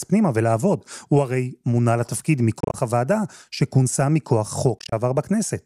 פנימה ולעבוד. הוא הרי מונה לתפקיד מכוח הוועדה שכונסה מכוח חוק שעבר בכנסת.